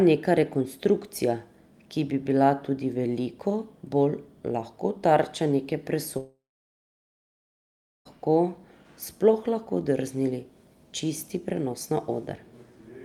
neka rekonstrukcija, ki bi bila tudi veliko bolj lahko tarča neke presoje, lahko sploh lahko drznili čisti prenos na oder.